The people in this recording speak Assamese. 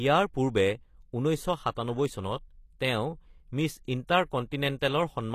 ইয়াৰ পূৰ্বে, ১৯৯৭ চনত তেওঁ মিছ ইন্টাৰকন্টিনেণ্টেলৰ সন্মান